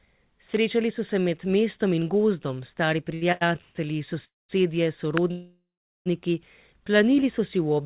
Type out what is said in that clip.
Srečali so se med mestom in gozdom, stari prijatelji, sosedje, sorodniki, planili so si v